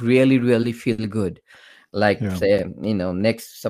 really really feel good like yeah. say, you know next so